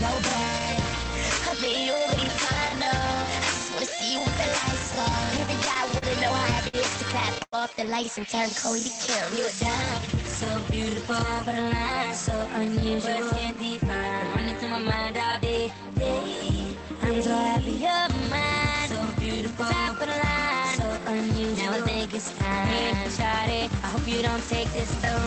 slow back I mean, you already fine, no I just wanna see you with the lights on Every guy wanna know how it is to clap off the lights And turn Cody to kill. you a dime So beautiful, but a line so unusual you don't take this the